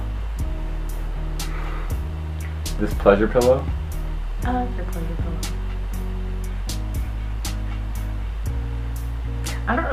This pleasure pillow? I like your pleasure pillow. I don't